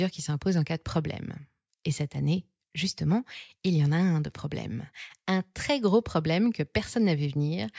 qui s'imposent en cas de problème. Et cette année, Justement, il y en a un de problème. Un très gros problème que personne n'a vu venir,